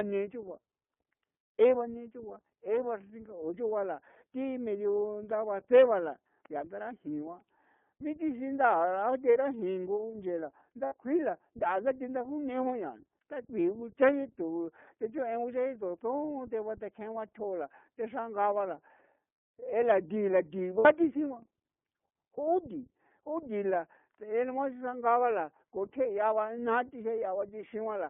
ne'e chugua e ba ne'e chugua xri tsinga chugua la ti medio nda batse ba la yaa ndarajin gua la mithi sinda'ra o the rajin ngu nche la ndakjui la nthaa nda the nda juine ko yaa nda kjuigu cha jethun a unchao ji tun tun thejua teken gua thjola texra ngaa ba la e la nthi la thi gua ti sigua ju'ti ju'thi la t'en ba sangaba la kothje' ya ba na thiye' ya ba thixin gua la.